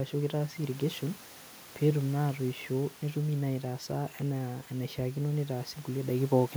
ashu kitaasi irrigation peetum naa atoisho netumi naa aitaasa enaishaakino nitaasi kulie daikin pookin,